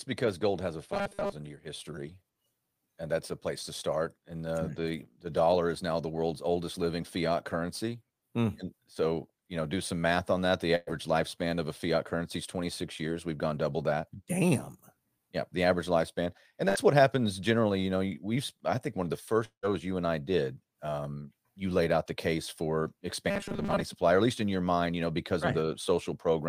because gold has a 5,000 year history, and that's a place to start. And uh, right. Hmm. the, the dollar is now the world's oldest living fiat currency. Mm. And so, you know, do some math on that. The average lifespan of a fiat currency is 26 years. We've gone double that. Damn. Yeah, the average lifespan. And that's what happens generally. You know, we've, I think one of the first shows you and I did, um, you laid out the case for expansion of the money supply, or at least in your mind, you know, because right. of the social programs